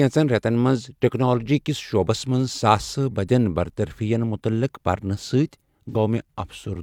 کینژن ریتن منز ٹکنالوجی کس شعبس منز ساسہٕ بدین برطرفی ین متعلق پرنہٕ سۭتۍ گوٚو مےٚ افسردگی